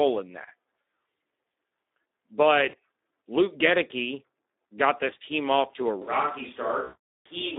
role in that. But Luke Goedeke got this team off to a rocky start he